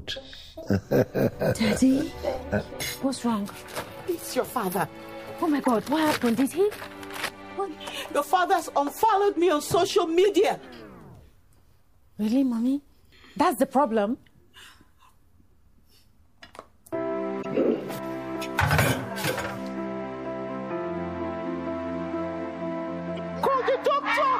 Daddy, what's wrong? It's your father. Oh my God, what happened? Did he? What? Your father's unfollowed me on social media. Really, mommy? That's the problem.